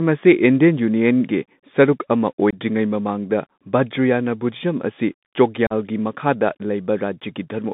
ꯑꯁꯤ ꯏꯟꯗꯤꯌꯟ ꯌꯨꯅꯤꯌꯟꯒꯤꯁꯔꯨꯛ ꯑꯃ ꯑꯣꯏꯗ꯭ꯔꯤꯉꯩ ꯃꯃꯥꯡꯗ ꯕꯥꯖꯔꯥꯌꯅ ꯕꯨꯙꯤꯖꯝ ꯑꯁꯤ ꯆꯣꯒꯌꯥꯜꯒꯤ ꯃꯈꯥꯗ ꯂꯩꯕ ꯔꯥꯖ꯭ꯌꯥꯒꯤ ꯙꯔꯃ